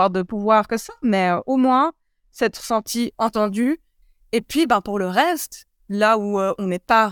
de pouvoir que ça, mais euh, au moins s'être senti entendu. Et puis, ben, pour le reste, là où euh, on n'est pas